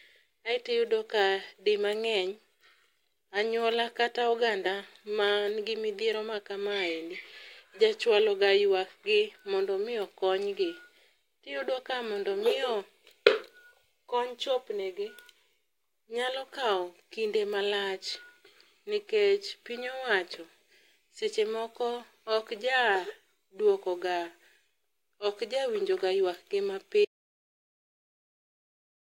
Aeto iyudo ka di mang'eny anyuola kata oganda man gi midhiero ma kama endi ja chwalo ga ywak gi mondo mi okonygi. Tiyudo ka mondo mi kony chopnegi nyalo kawo kinde malach nikech piny owacho seche moko ok ja duoko ga ok ja winjo ga ywak gi mapiyo